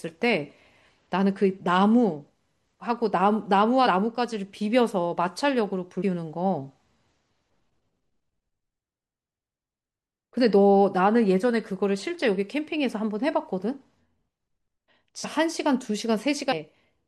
때 나는 그 나무하고 나, 나무와 나뭇가지를 비벼서 마찰력으로 불 피우는 거. 근데 너, 나는 예전에 그거를 실제 여기 캠핑에서 한번 해봤거든? 진짜 한시간두시간세시간 했는데